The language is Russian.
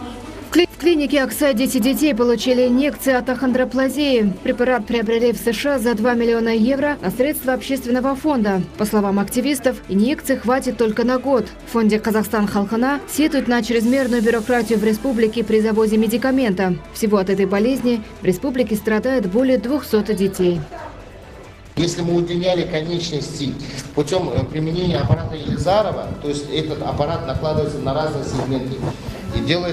В клинике АКСА дети детей получили инъекции от ахондроплазии. Препарат приобрели в США за 2 миллиона евро на средства общественного фонда. По словам активистов, инъекций хватит только на год. В фонде «Казахстан Халхана» сетуют на чрезмерную бюрократию в республике при завозе медикамента. Всего от этой болезни в республике страдает более 200 детей. Если мы удлиняли конечности путем э, применения аппарата Елизарова, то есть этот аппарат накладывается на разные сегменты и делается